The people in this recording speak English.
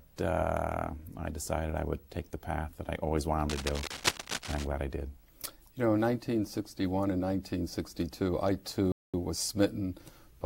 uh, I decided I would take the path that I always wanted to do, and I'm glad I did. You know, in 1961 and 1962, I too was smitten